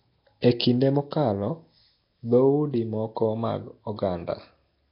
E kinde mokalo, dhoudi moko mag oganda�